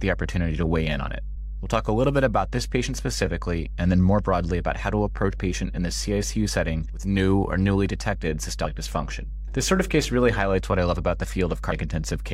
the opportunity to weigh in on it. We'll talk a little bit about this patient specifically, and then more broadly about how to approach patient in the CICU setting with new or newly detected systolic dysfunction. This sort of case really highlights what I love about the field of cardiac intensive